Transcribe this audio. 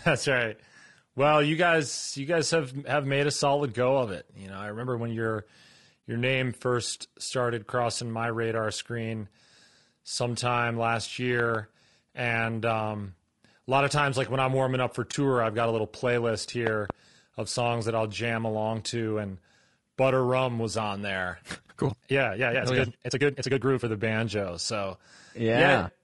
That's right. Well, you guys, you guys have have made a solid go of it. You know, I remember when your your name first started crossing my radar screen sometime last year, and um, a lot of times, like when I'm warming up for tour, I've got a little playlist here of songs that I'll jam along to, and Butter Rum was on there. cool. Yeah, yeah, yeah. It's Hell a yeah. good, it's a good, it's a good groove for the banjo. So yeah. yeah.